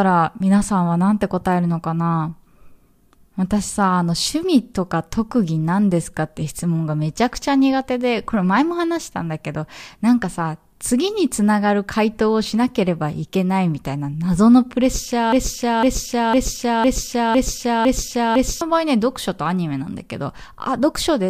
ら皆さんは何て答えるのかな私さあの趣味とか特技何ですかって質問がめちゃくちゃ苦手でこれ前も話したんだけどなんかさ次につながる回答をしなければいけないみたいな謎のプレッシャの場合ね読書とアニメなんだけど「あ読書で